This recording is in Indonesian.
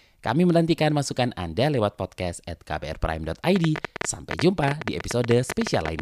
Kami menantikan masukan Anda lewat podcast at kbrprime.id. Sampai jumpa di episode spesial